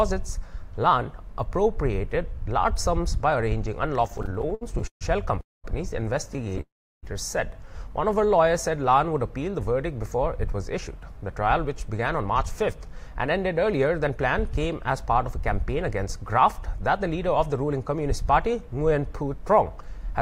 deposits, Lan appropriated large sums by arranging unlawful loans to shell companies, investigators said. One of her lawyers said Lan would appeal the verdict before it was issued. The trial, which began on March 5th and ended earlier than planned, came as part of a campaign against graft that the leader of the ruling Communist Party, Nguyen Phu Trong,